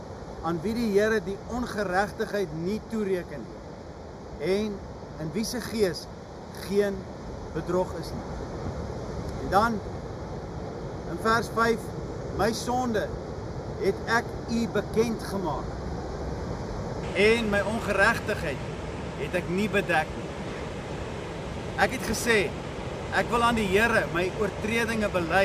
aan wie die Here die ongeregtigheid nie toereken nie en in wie se gees geen bedrog is nie. En dan in vers 5 my sonde het ek u bekend gemaak en my ongeregtigheid het ek nie bedek nie. Ek het gesê ek wil aan die Here my oortredinge bely